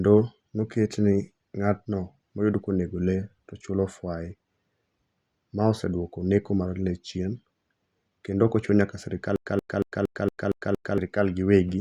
noketni nga'tno ma ne oyud ka enego le to chulo fwai, ma oseduoko neko mar le chien , kendo okochuno ni sirikal sirikal giwegi,